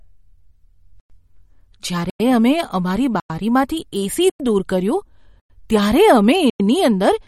જ્યારે અમે અમારી બારીમાંથી એસી દૂર કર્યું, ત્યારે અમે તેની અંદર